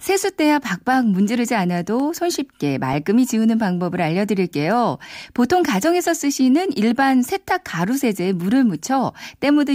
세숫대야 박박 문지르지 않아도 손쉽게 말끔히 지우는 방법을 알려드릴게요. 보통 가정에서 쓰시는 일반 세탁 가루 세제에 물을 묻혀 때 묻은